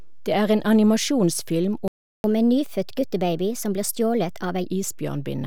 Det er en animasjonsfilm om en nyfødt guttebaby som blir stjålet av ei isbjørnbinne.